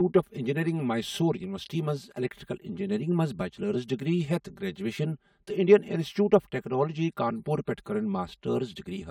of engineering, Mysore university منٛز electrical engineering منٛز bachelors degree ہیتھ گرٛیجویشَن تہٕ Indian institute of technology Kanpur پیٹھہٕ كٕرٕن ماسٹٲرس ڈِگری